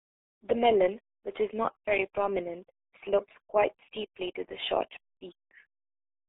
The melon, which is not very prominent, slopes quite steeply to the short beak.